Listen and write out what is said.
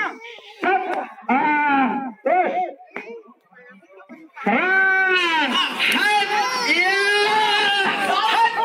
sat, ah, terus. Terang, hat, iya, hat,